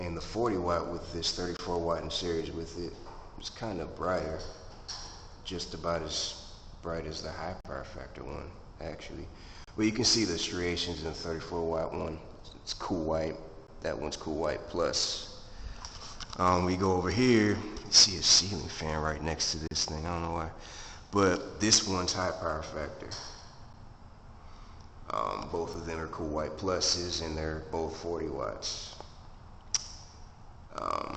and the 40 watt with this 34 watt in series with it is kind of brighter just about as bright as the high power factor one actually but you can see the striations in the 34 watt one it's cool white that one's cool white plus um, we go over here, see a ceiling fan right next to this thing. I don't know why. But this one's high power factor. Um, both of them are cool white pluses and they're both 40 watts. Um,